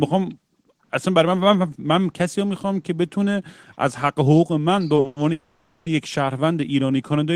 بخوام اصلا برای من من, من کسی رو میخوام که بتونه از حق حقوق من به عنوان یک شهروند ایرانی کانادایی